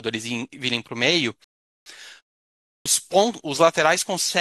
jogadores e virem para o meio, os, pontos, os laterais conseguem